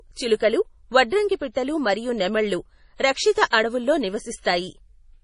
చిలుకలు, వడ్రంగిపిట్టలు మరియు నెమళ్ళు రక్షిత అడవుల్లో నివసిస్తాయి.